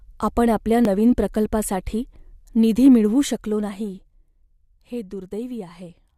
आपण आपल्या नवीन प्रकल्पासाठी निधी मिळवू शकलो नाही हे दुर्दैवी आहे.